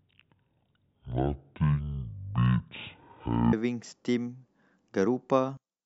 nothing beats having steamed garoupa in the summer